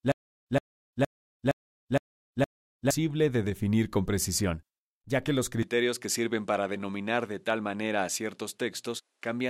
imposible de definir con precisión, ya que los criterios que sirven para denominar de tal manera a ciertos textos cambian